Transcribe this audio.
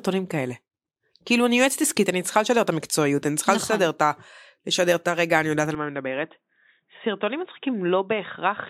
סרטונים כאלה. כאילו אני יועצת עסקית אני צריכה לשדר את המקצועיות אני צריכה נכון. לסדר את ה... לשדר את הרגע אני יודעת על מה מדברת. סרטונים מצחיקים לא בהכרח